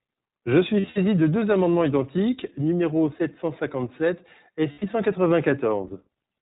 Je suis saisi de deux amendements identiques, numéros sept cent cinquante-sept et six cent quatre-vingt-quatorze.